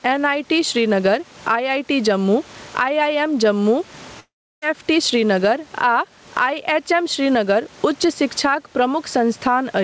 NIT Srinagar, IIT Jammu, IIM Jammu, NIFT Srinagar आ IHM Srinagar उच्च शिक्षाक प्रमुख संस्थान